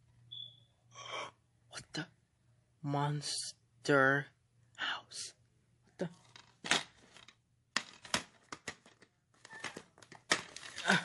what the? Monster house. What the?